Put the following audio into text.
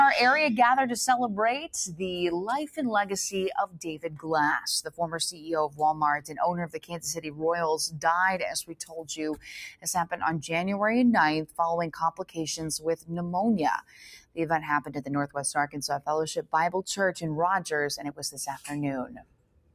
our area gather to celebrate the life and legacy of David Glass. The former CEO of Walmart and owner of the Kansas City Royals died, as we told you. This happened on January 9th following complications with pneumonia. The event happened at the Northwest Arkansas Fellowship Bible Church in Rogers, and it was this afternoon.